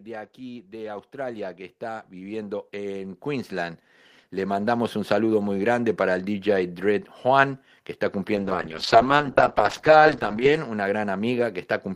de aquí, de Australia, que está viviendo en Queensland. Le mandamos un saludo muy grande para el DJ Dread Juan, que está cumpliendo años. Samantha Pascal, también una gran amiga que está